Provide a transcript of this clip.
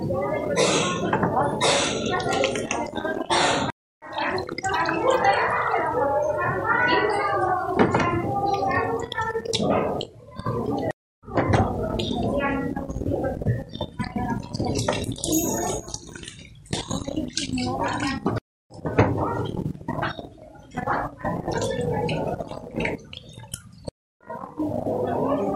Thank you.